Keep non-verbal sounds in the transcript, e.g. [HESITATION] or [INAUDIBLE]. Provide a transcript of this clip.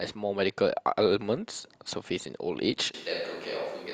as more medical [HESITATION] ailments surface in old age dental care often gets